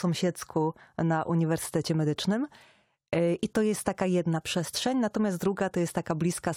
sąsiedzku na Uniwersytecie Medycznym. I to jest taka jedna przestrzeń, natomiast druga to jest taka bliska